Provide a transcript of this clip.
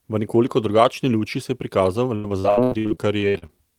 V nekoliko drugačni luči se je prikazal le v zadnjem delu kariere.